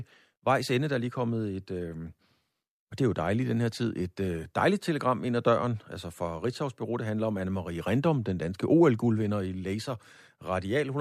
vejs ende, der er lige kommet et, øh, og det er jo dejligt den her tid, et øh, dejligt telegram ind ad døren, altså fra Bureau, det handler om Anne-Marie Rendom, den danske OL-guldvinder i laser radial. Hun